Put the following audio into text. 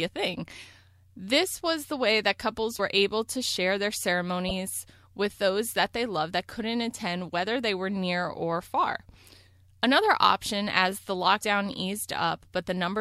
a thing? This was the way that couples were able to share their ceremonies with those that they loved that couldn't attend, whether they were near or far. Another option, as the lockdown eased up but the numbers